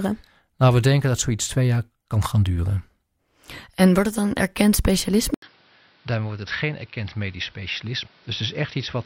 Nou, we denken dat zoiets twee jaar kan gaan duren. En wordt het dan erkend specialisme? Daarmee wordt het geen erkend medisch specialisme. Dus het is echt iets wat